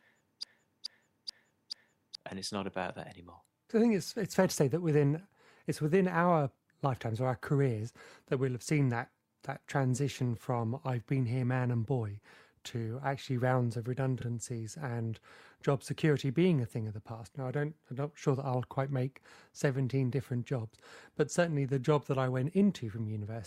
and it's not about that anymore. I think it's it's fair to say that within it's within our lifetimes or our careers that we'll have seen that that transition from I've been here man and boy to actually rounds of redundancies and job security being a thing of the past. Now I don't I'm not sure that I'll quite make 17 different jobs, but certainly the job that I went into from university